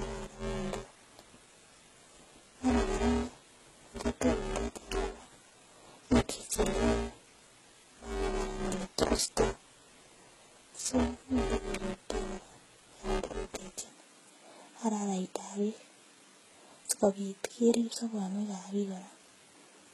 nemakaran nondet mara kora nditewendoti en taban ityech ele makokaran eleturustoo so nyolu keribgee kora yan kirutechin araraitab beek sikobit kerip sobonwek ab biik kora